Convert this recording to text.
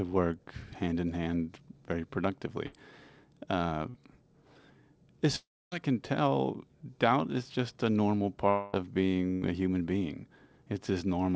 work hand in hand very productively. Uh, as I can tell, doubt is just a normal part of being a human being. It's as normal